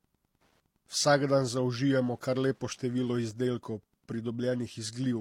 Vsak dan zaužijemo kar lepo število izdelkov, pridobljenih iz gliv,